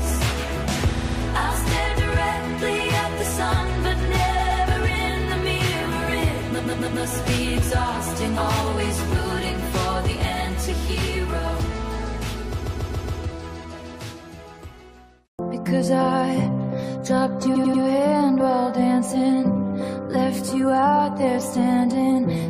I dropped your hand while dancing Left you out there standing